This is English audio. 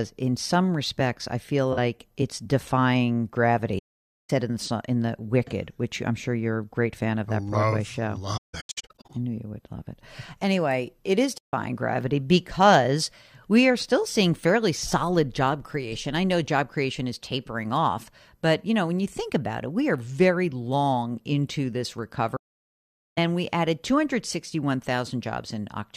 in some respects, I feel like it's defying gravity, said in the in the Wicked, which I'm sure you're a great fan of that Broadway show. Love that show. I knew you would love it. Anyway, it is defying gravity because we are still seeing fairly solid job creation. I know job creation is tapering off, but you know, when you think about it, we are very long into this recovery, and we added 261,000 jobs in